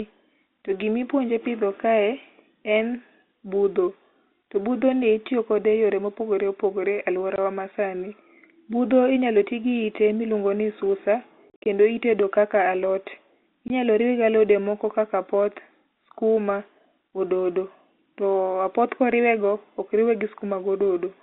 To gimipuonje pidho kae en budho. To budho ni itiyo kode eyore mopogore opogore aluora wa ma sani. Budho inyalo tigi ite miluongo ni susa. Kendo itedo kaka alot. Inyalo riwe gi alode moko kaka apoth, skuma, ododo. To apoth koriwe go ok riwe gi skuma gododo.